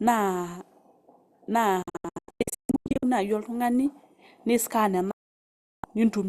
naa naa esimu iyieu naai oltung'ani ni scan ena nintumia